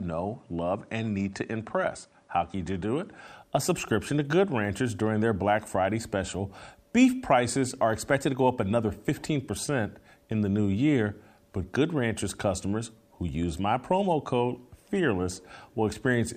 know, love, and need to impress. How can you do it? A subscription to Good Ranchers during their Black Friday special. Beef prices are expected to go up another 15% in the new year, but Good Ranchers customers who use my promo code Fearless will experience